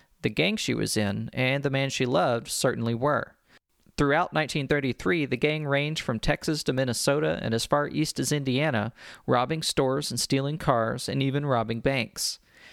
the gang she was in and the man she loved certainly were. Throughout 1933, the gang ranged from Texas to Minnesota and as far east as Indiana, robbing stores and stealing cars and even robbing banks.